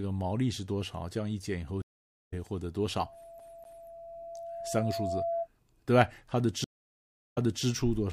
个毛利是多少？这样一减以后，以获得多少？三个数字，对吧？它的支出多